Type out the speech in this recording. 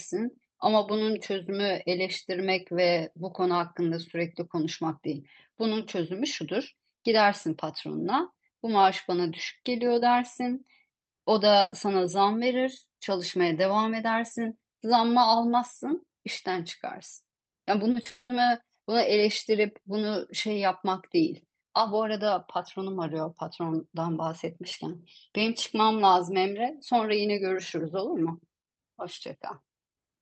ama bunun çözümü eleştirmek ve bu konu hakkında sürekli konuşmak değil. Bunun çözümü şudur. Gidersin patronuna. Bu maaş bana düşük geliyor dersin. O da sana zam verir, çalışmaya devam edersin. Zammı almazsın, işten çıkarsın. Yani bunu çözüme, bunu eleştirip bunu şey yapmak değil. Ah bu arada patronum arıyor, patrondan bahsetmişken. Benim çıkmam lazım Emre. Sonra yine görüşürüz olur mu? Hoşça kal.